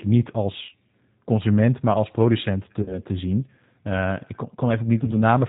niet als consument, maar als producent te, te zien. Eh, ik kom even niet de namen.